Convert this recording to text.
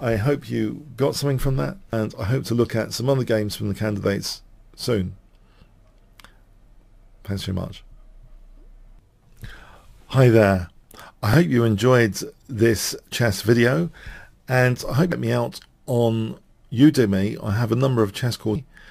I hope you got something from that and I hope to look at some other games from the candidates soon. Thanks very much. Hi there. I hope you enjoyed this chess video and I hope me out on Udemy. I have a number of chess courses